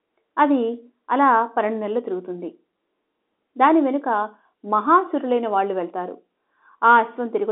అది అలా పన్నెండు నెలలు తిరుగుతుంది దాని వెనుక మహాసురులైన వాళ్ళు వెళ్తారు ఆ అశ్వం